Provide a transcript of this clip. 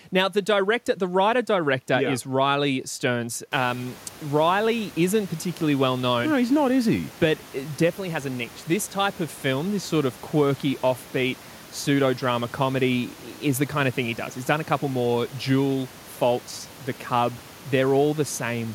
now the director, the writer director yeah. is Riley Stearns. Um, Riley isn't particularly well known. No, he's not, is he? But definitely has a niche. This type of film, this sort of quirky, offbeat pseudo drama comedy, is the kind of thing he does. He's done a couple more Dual, Faults, The Cub. They're all the same